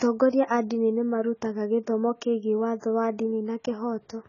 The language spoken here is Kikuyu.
Atongoria a ndini nĩ marutaga gĩthomo kĩĩgiĩ watho wa ndini na kĩhooto.